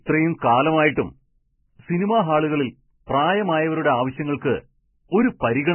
ഇത്രയും കാലം ആയിട്ടും സിനിമാ ഹാളുകളിൽ പ്രായമായവരുടെ ആവശ്യങ്ങൾക്ക് ഒരു പരിഗണയും